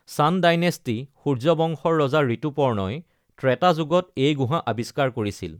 চান ডাইনেষ্টী (সূৰ্য বংশ)-ৰ ৰজা ঋতুপৰ্ণই ত্ৰেতা যুগত এই গুহা আবিষ্কাৰ কৰিছিল।